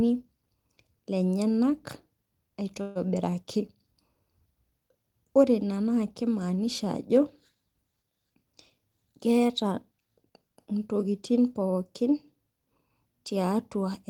lenyenak aitobiraki. Ore ina naa keimanisha ajo keeta intokitin pookin tiatua